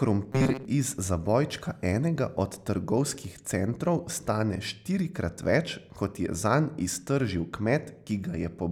Krompir iz zabojčka enega od trgovskih centrov stane štirikrat več, kot je zanj iztržil kmet, ki ga je